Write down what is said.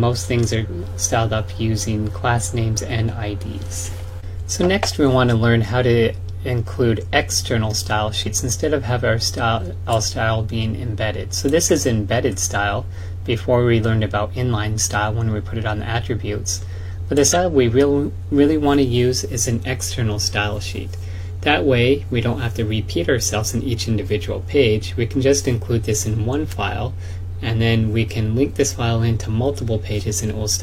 Most things are styled up using class names and IDs. So next we want to learn how to include external style sheets instead of have our style, our style being embedded. So this is embedded style before we learned about inline style when we put it on the attributes, but the style we really, really want to use is an external style sheet. That way, we don't have to repeat ourselves in each individual page. We can just include this in one file, and then we can link this file into multiple pages and it will